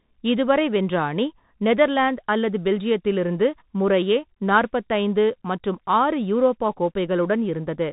இதுவரை, வென்ற அணி நெதர்லாந்து அல்லது பெல்ஜியத்திலிருந்து முறையே நாற்பத்தி ஐந்து மற்றும் ஆறு யூரோபா கோப்பைகளுடன் இருந்தது.